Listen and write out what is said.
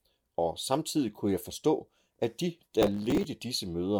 Og samtidig kunne jeg forstå, at de, der ledte disse møder,